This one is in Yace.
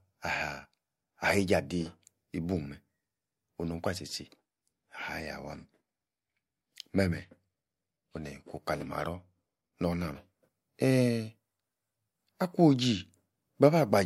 aha eijia di yi bun-meh, onu-kpahtchi-tchi ayawah-meh, meh-meh, onu-nie-ku kali-maror norna-meh eeeeh, akworn-oji, babah gbaje,